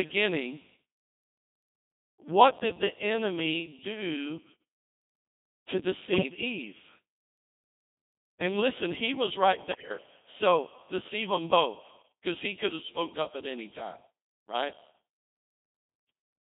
beginning, what did the enemy do to deceive Eve? And listen, he was right there. So deceive them both because he could have spoke up at any time, right?